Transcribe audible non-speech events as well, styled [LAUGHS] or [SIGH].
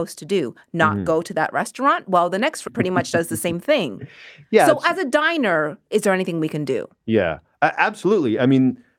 to do? Not mm-hmm. go to that restaurant? Well, the next [LAUGHS] pretty much does the same thing. Yeah. So, as a diner, is there anything we can do? Yeah, absolutely. I mean,